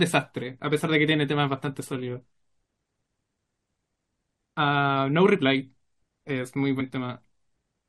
desastre, a pesar de que tiene temas bastante sólidos. Ah, No Reply es muy buen tema.